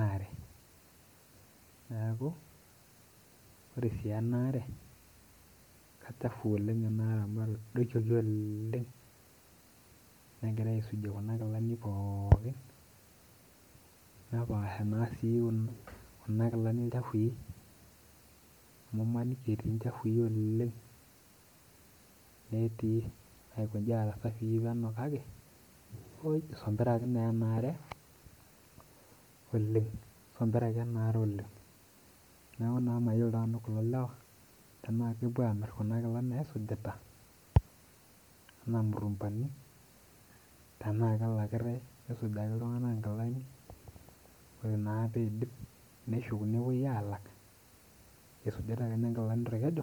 neaku ore si enaare na kachafu oleng amu etodokioki oleng negirai aisujie kuna kilani pookin nepaasha si kuna kilani lchafui amu imaniki etii lchafui oleng netii naikobnji aaku safii penyo kake isompiraki enaare Oleniisombiraki enaare oleng neaku mayiolo nanu kulo lewa tana kepuo amir kuna kilani naisujita anaa mutumbani ana kelakitae misujaki ltunganak nkilani ore na peidip neshuk nepuoi alak isujita akeenye nkilani torkeku